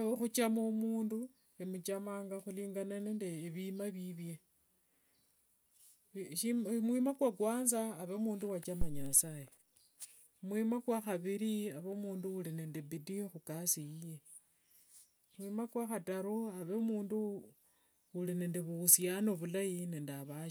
okhuthama mundu, emuthamanga khulinga nende evima vive. mwima kwa kwanza, ave mundu wachama nasaye. Mwima kwakhaviri ave mundu ulinede bidii khukasi yiye. Mwima kwakhataru ave mundu ulinende vukhusiano vulai nende avashie.